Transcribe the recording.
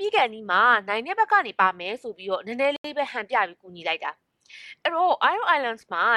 ြီးကန်ဒီမှာနိုင်တဲ့ဘက်ကနေပါမယ်ဆိုပြီးတော့နည်းနည်းလေးပဲဟန်ပြပြီးကူညီလိုက်တာ။အဲ့တော့ Iron Islands မှာ